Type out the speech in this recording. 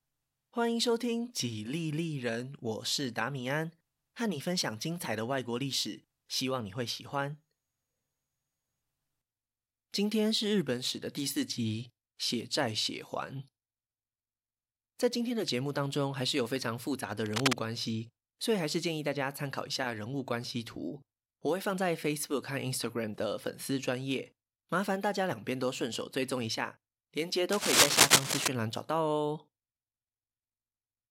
欢迎收听《几利利人》，我是达米安，和你分享精彩的外国历史，希望你会喜欢。今天是日本史的第四集，血债血还。在今天的节目当中，还是有非常复杂的人物关系，所以还是建议大家参考一下人物关系图。我会放在 Facebook 看 Instagram 的粉丝专业，麻烦大家两边都顺手追踪一下，连接都可以在下方资讯栏找到哦。